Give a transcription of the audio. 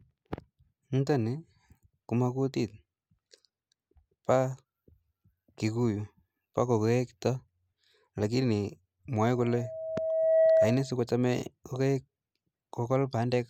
Nitoni komabo kkutit bo kokoek chutok. lakini mwae kole aine sikochamei kokoek kokol